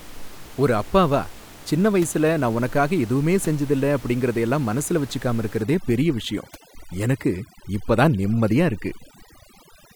ஒரு அப்பாவா சின்ன வயசுல நான் உனக்காக எதுவுமே செஞ்சதில்ல அப்படிங்கறதயெல்லாம் மனசுல வச்சுக்காம இருக்குறதே பெரிய விஷயம். எனக்கு இப்ப தான் நிம்மதியா இருக்கு